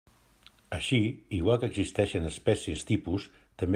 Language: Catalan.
Així, igual que existeixen espècies tipus, també